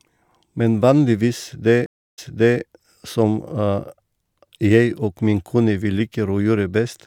Men vanligvis det som jeg og min kone vi liker å gjøre best,